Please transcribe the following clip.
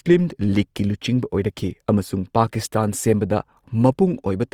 ꯃꯨꯁꯂꯤꯝ ꯂꯤꯒꯀꯤ ꯂꯨꯆꯤꯡꯕ ꯑꯣꯏꯔꯛꯈꯤ ꯑꯃꯁꯨꯡ ꯄꯀꯤꯁꯇꯥꯟ ꯁꯦꯝꯕꯗ ꯃꯄꯨꯡ ꯑꯣꯏꯕ